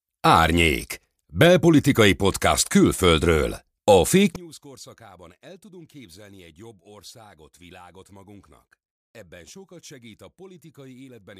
Árnyék. Belpolitikai podcast külföldről. A fake news korszakában el tudunk képzelni egy jobb országot, világot magunknak. Ebben sokat segít a politikai életben